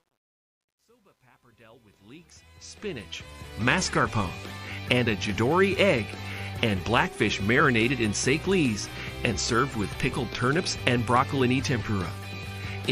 aioli, soba pappardelle with leeks, spinach, mascarpone, and a jidori egg, and blackfish marinated in sake lees and served with pickled turnips and broccolini tempura.